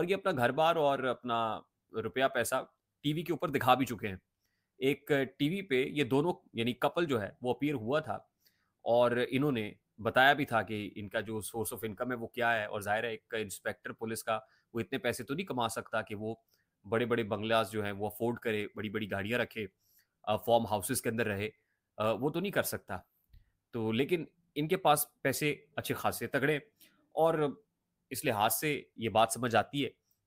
और ये अपना घर बार और अपना रुपया पैसा टीवी के ऊपर दिखा भी चुके हैं एक टीवी पे ये दोनों यानी कपल जो है वो अपीयर हुआ था और इन्होंने बताया भी था कि इनका जो सोर्स ऑफ इनकम है वो क्या है और जाहिर है एक इंस्पेक्टर पुलिस का वो इतने पैसे तो नहीं कमा सकता कि वो बड़े बड़े बंगलाज जो हैं वो अफोर्ड करे बड़ी बड़ी गाड़ियाँ रखे फॉर्म हाउसेस के अंदर रहे वो तो नहीं कर सकता तो लेकिन इनके पास पैसे अच्छे खासे तगड़े और इस लिहाज से ये बात समझ आती है